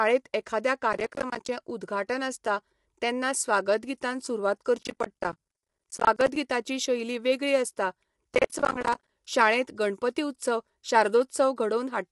शाळेंत एखाद्या कार्यक्रमांचे उद्घाटन आसता तेन्ना स्वागत गीतान सुरवात करची पडटा. स्वागत गिताची शैली वेगळी आसता तेच वांगडा शाळेंत गणपती उत्सव शारदोत्सव घडोवन हाडटात